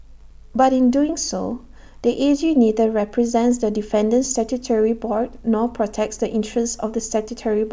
but in doing so the A G neither represents the defendant statutory board nor protects the interests of the statutory